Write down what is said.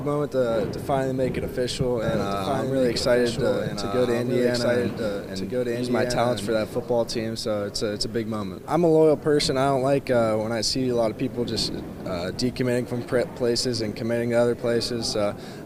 moment to, to finally make it official, and uh, I'm really excited to, to go to Indiana and, and use my talents for that football team, so it's a, it's a big moment. I'm a loyal person. I don't like uh, when I see a lot of people just uh, decommitting from places and committing to other places. Uh,